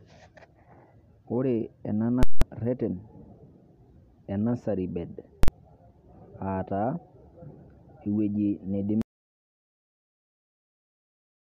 ore ena naa ereten e nursery bed. aata ewueji neidimi